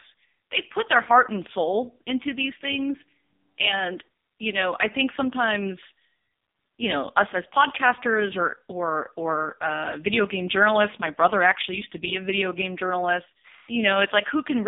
they put their heart and soul into these things. And, you know, I think sometimes you know us as podcasters or or or uh, video game journalists my brother actually used to be a video game journalist you know it's like who can